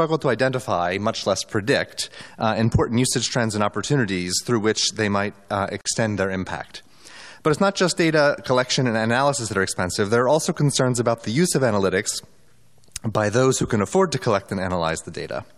struggle to identify, much less predict, uh, important usage trends and opportunities through which they might uh, extend their impact. But it's not just data collection and analysis that are expensive, there are also concerns about the use of analytics by those who can afford to collect and analyze the data.